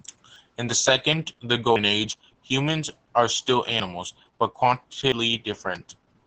In the second, the Golden Age, humans are still animals, but quantitatively different.